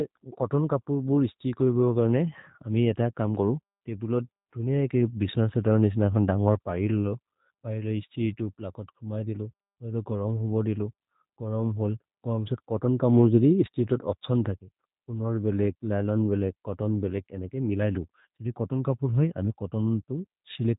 कोतोन् कपुर् बुर् इस्ति कोए बो गने, अमि अथे कम् गोरो। ते बुलोत् दुनिअ एक् एक् बुसिनेस्स् अतर्निस् न हन्न् दमर् पैले लु, पैले लु इस्ति इतु प्लकत् कुमद् लु। पैले लु गरम् हुबो दिलो, गरम् हल्, कोम्से कोतोन् कमुर् जरि इस्ति इतुत् ओप्तिओन् दके, पुनर् बेलेक्। ललोन् बेलेक्, कोतोन् बेलेक् एन्नेके मिलैलु। अमि कोतोन् कपुर् है, अमि कोतोन् तु सेलेक्